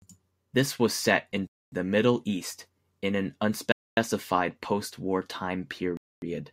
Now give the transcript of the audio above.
This was set in the Middle East in an unspecified post-war time period.